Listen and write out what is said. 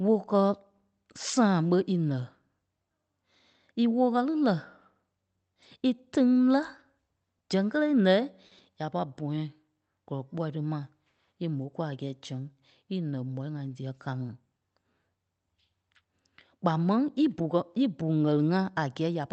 wóo kɛ́ sãa ɓé í nɛ̀i? Í wóo ɣɛli lɛ̀? Í tíŋ lɛ̀? zɛŋ kélee í nɛ̀i ya pâi bɔ̃yɛɛi gɔlɔ kpuai tí ma í mô kúa a gɛ́ɛ zɛŋ í nɛ̀ mɔ̂i ŋai diai ká ŋí. Kpaa máŋ í bù kɛ̀- í bù ŋ̀ɛli ŋá a gɛ́ɛ ya